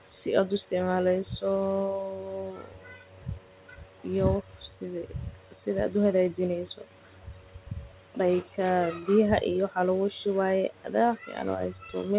fican